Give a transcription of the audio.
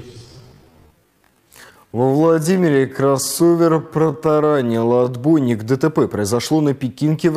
Во Владимире кроссовер протаранил отбойник. ДТП произошло на Пекинке в